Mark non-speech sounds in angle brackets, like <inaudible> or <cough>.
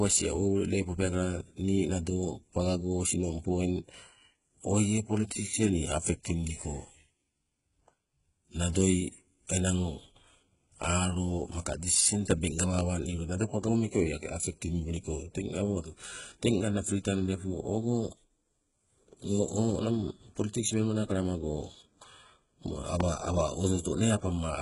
owasie o ule peekala nii nado pagago osinongpo eng oie politiks ke nii affecting diko. Nadoi enang alo maka disisen tabeng gawawa nii nado pagago meeke oigake affecting muliko, teng awa owatu <unintelligible> teng nganna pri taim leko ogo enang politiks go mena kalamalako, awa, awa oto oto nee apamma